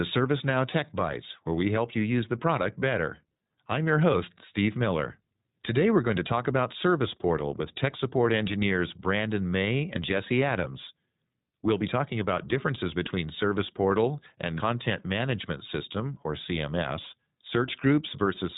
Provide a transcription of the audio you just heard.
ServiceNow Tech Bites, where we help you use the product better. I'm your host, Steve Miller. Today we're going to talk about Service Portal with tech support engineers Brandon May and Jesse Adams. We'll be talking about differences between Service Portal and Content Management System, or CMS, search groups versus